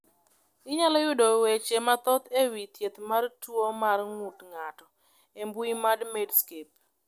Inyalo yudo weche mathoth e wi thieth mar tuo mar ng’ut ng’ato e mbui mar Medscape.